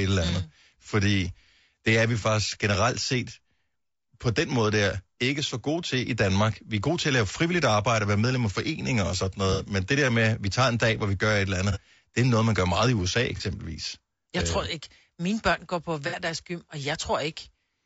eller andet. Mm. Fordi det er vi faktisk generelt set på den måde der ikke så gode til i Danmark. Vi er gode til at lave frivilligt arbejde, være medlem af foreninger og sådan noget, men det der med, at vi tager en dag, hvor vi gør et eller andet, det er noget, man gør meget i USA eksempelvis. Jeg tror øh. ikke, mine børn går på hver deres gym, og jeg tror ikke,